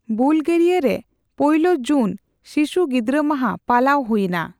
ᱵᱩᱞᱜᱮᱨᱤᱭᱟ ᱨᱮ ᱯᱳᱭᱞᱳ ᱡᱩᱱ ᱥᱤᱥᱩ ᱜᱤᱫᱽᱨᱟ ᱢᱟᱦᱟ ᱯᱟᱞᱟᱣ ᱦᱩᱭᱱᱟ ᱾